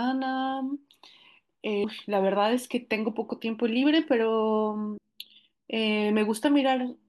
semana. Eh, uy, la verdad es que tengo poco tiempo libre, pero mm, eh, me gusta mirar